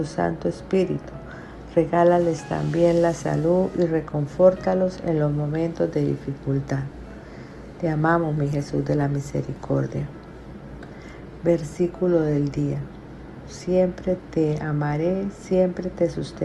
Santo Espíritu. Regálales también la salud y reconfórtalos en los momentos de dificultad. Te amamos, mi Jesús de la misericordia. Versículo del día. Siempre te amaré, siempre te